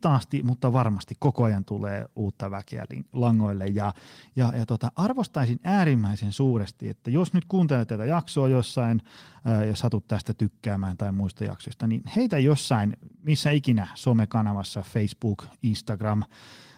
hitaasti, mutta varmasti koko ajan tulee uutta väkeä langoille ja, ja, ja tota, arvostaisin äärimmäisen suuresti, että jos nyt kuuntelet tätä jaksoa jossain äh, ja satut tästä tykkäämään tai muista jaksoista, niin heitä jossain, missä ikinä somekanavassa, Facebook, Instagram,